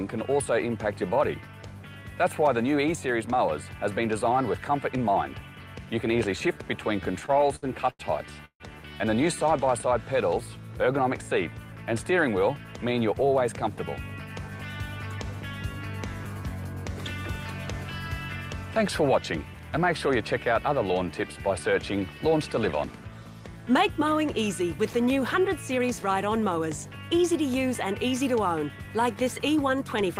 can also impact your body. That's why the new E-Series mowers has been designed with comfort in mind. You can easily shift between controls and cut heights. And the new side-by-side -side pedals, ergonomic seat and steering wheel mean you're always comfortable. Thanks for watching and make sure you check out other lawn tips by searching Lawns to Live On. Make mowing easy with the new 100 Series Ride On mowers. Easy to use and easy to own, like this E120